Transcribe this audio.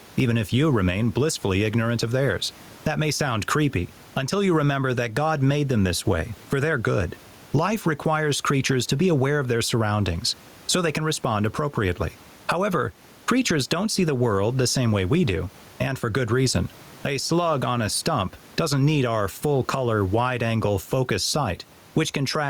even if you remain blissfully ignorant of theirs. That may sound creepy, until you remember that God made them this way, for their good. Life requires creatures to be aware of their surroundings, so they can respond appropriately. However, creatures don't see the world the same way we do, and for good reason. A slug on a stump doesn't need our full color, wide angle focus sight which can track